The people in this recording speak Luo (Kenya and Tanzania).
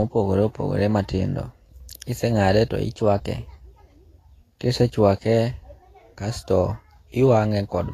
mopogore opogore matindo. Kiseng'ade to ichwake. Kisechwake kasto iwang'e kod